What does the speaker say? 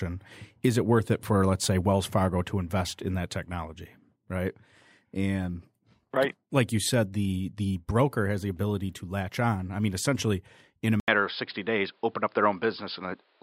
is it worth it for, let's say, Wells Fargo to invest in that technology, right? and right like you said the the broker has the ability to latch on i mean essentially in a matter of 60 days open up their own business and uh,